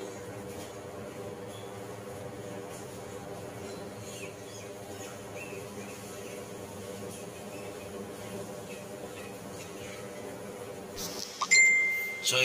So